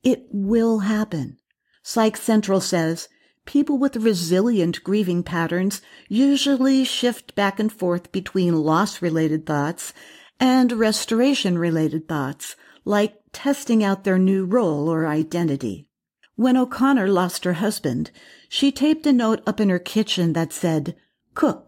it will happen. Psych Central says people with resilient grieving patterns usually shift back and forth between loss related thoughts and restoration related thoughts, like testing out their new role or identity. When O'Connor lost her husband, she taped a note up in her kitchen that said, cook,